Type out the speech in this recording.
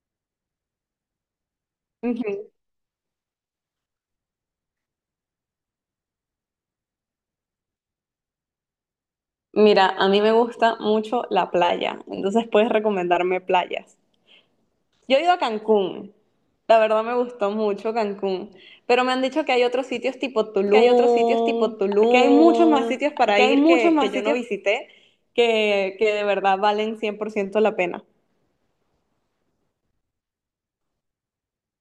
Ujú. Mira, a mí me gusta mucho la playa, entonces puedes recomendarme playas. Yo he ido a Cancún, la verdad me gustó mucho Cancún, pero me han dicho que hay otros sitios tipo Tulum, que hay muchos más sitios para ir que, que yo no visité, que, que de verdad valen 100% la pena.